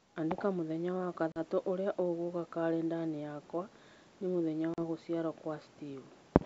Andĩka mũthenya wa gatatũ ũrĩa ũgũũka karenda-inĩ yakwa ni mũthenya wa gũciarũo kwa Steve.